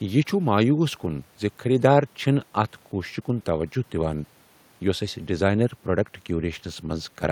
یہ چھ مایوس کن ز خریدار چھنہٕ اتھ کوششسہِ کُن توجہ دوان یۄس أسۍ ڈیزاینر پرٛوڈکٹ کیوریشنس منز کران